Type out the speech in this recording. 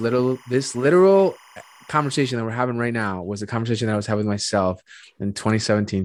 little, this literal conversation that we're having right now was a conversation that I was having myself in 2017.